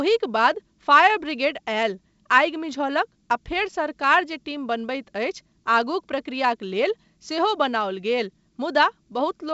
ओहिक बाद fire brigade आयल, आगि मिझौलक आ फेर सरकार जे टीम बनबैत अछि आगूक प्रक्रियाक लेल सेहो बनाओल गेल मुदा बहुत